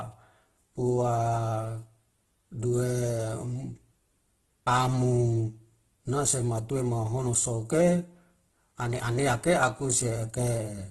due amu, nase matua mahono suke, ane aneake akuse eke